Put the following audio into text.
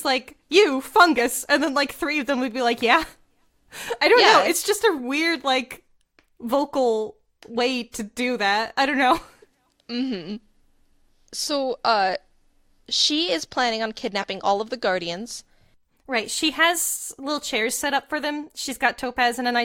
like, you fungus. And then like three of them would be like, yeah, I don't yeah, know. It's, it's just a weird like vocal way to do that. I don't know. hmm So, uh, she is planning on kidnapping all of the guardians. Right. She has little chairs set up for them. She's got Topaz in a nice